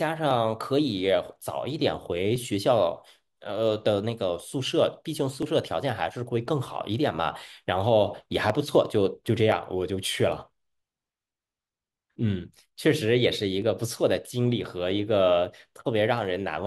加上可以早一点回学校。呃的那个宿舍，毕竟宿舍条件还是会更好一点嘛，然后也还不错，就就这样，我就去了。嗯，确实也是一个不错的经历和一个特别让人难